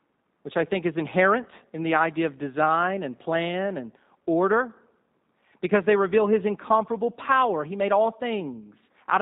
which I think is inherent in the idea of design and plan and order, because they reveal his incomparable power. He made all things out